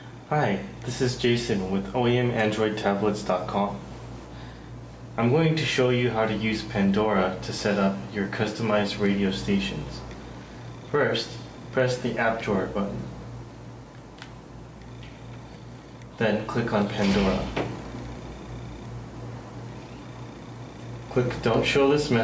Hi, this is Jason with OEMAndroidTablets.com. I'm going to show you how to use Pandora to set up your customized radio stations. First, press the App Drawer button. Then click on Pandora. Click Don't Show This